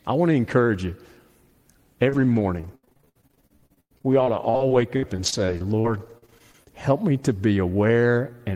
I want to encourage you every morning we ought to all wake up and say, Lord, help me to be aware and